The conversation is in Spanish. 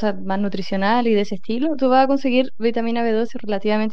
cosas más nutricionales y de ese estilo, tú vas a conseguir vitamina b doce relativamente